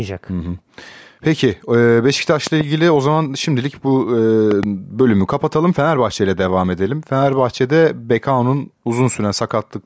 olmayacak. Hı hı. Peki e, Beşiktaş'la ilgili o zaman şimdilik bu e, bölümü kapatalım. Fenerbahçe ile devam edelim. Fenerbahçe'de Bekao'nun uzun süren sakatlık